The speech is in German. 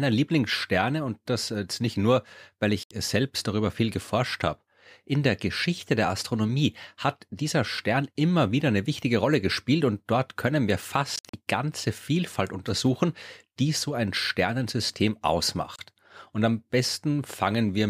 Lieblingssterne und das äh, jetzt nicht nur, weil ich selbst darüber viel geforscht habe. In der Geschichte der Astronomie hat dieser Stern immer wieder eine wichtige Rolle gespielt und dort können wir fast die ganze Vielfalt untersuchen, die so ein Sternensystem ausmacht. Und am besten fangen wir